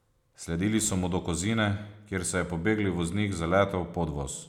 Sledili so mu do Kozine, kjer se je pobegli voznik zaletel v podvoz.